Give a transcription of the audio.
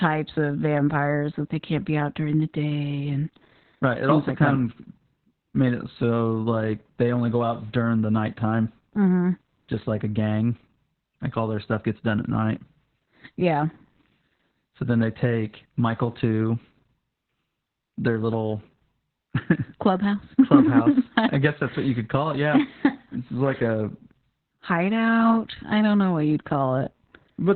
of vampires that they can't be out during the day and. Right. It also like kind of made it so like they only go out during the nighttime, uh just like a gang. Like all their stuff gets done at night. Yeah. So then they take Michael to their little clubhouse. clubhouse. I guess that's what you could call it. Yeah. It was like a hideout. I don't know what you'd call it. But